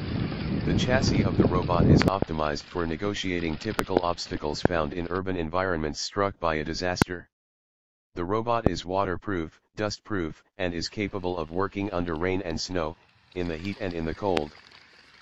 The chassis of the robot is optimized for negotiating typical obstacles found in urban environments struck by a disaster. The robot is waterproof, dustproof, and is capable of working under rain and snow, in the heat and in the cold.